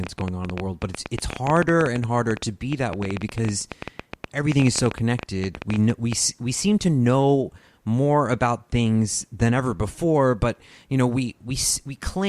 that's going on in the world, but it's it's harder and harder to be that way because everything is so connected. We we we seem to know more about things than ever before, but you know, we we we claim